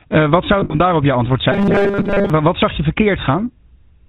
wat zou dan daarop je antwoord zijn? Jij, wat zag je verkeerd gaan?